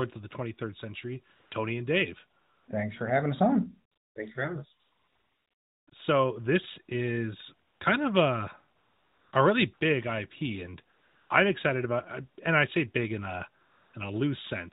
of the 23rd Century, Tony and Dave. Thanks for having us on. Thank you for having us. So, this is kind of a a really big IP and I'm excited about and I say big in a in a loose sense